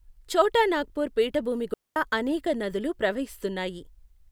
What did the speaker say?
ఛోటా నాగ్పూర్ పీఠభూమి అనేక నదులు ప్రవహిస్తున్నాయి.